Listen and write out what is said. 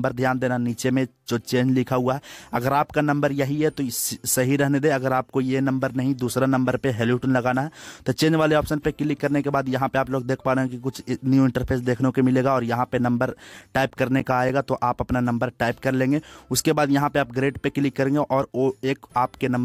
number ध्यान देना नीचे में जो चेंज लिखा हुआ है अगर आपका नंबर यही है तो सही रहने दे अगर आपको ये नंबर नहीं दूसरा नंबर पर हेल्यूटन लगाना है तो चेंज वाले ऑप्शन पर क्लिक करने के बाद यहाँ पर आप लोग देख पा रहे हैं कि कुछ न्यू इंटरफेस देखने को मिलेगा और यहाँ पर नंबर टाइप करने करने का आएगा तो आप अपना नंबर टाइप कर लेंगे उसके बाद यहाँ पे आप ग्रेड पे क्लिक करेंगे और ओ एक आपके नंबर